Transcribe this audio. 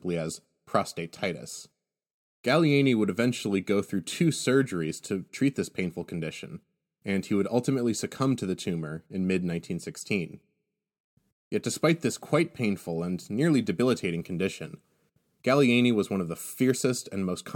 simply as prostatitis. Gallieni would eventually go through two surgeries to treat this painful condition, and he would ultimately succumb to the tumor in mid 1916. Yet, despite this quite painful and nearly debilitating condition, Gallieni was one of the fiercest and most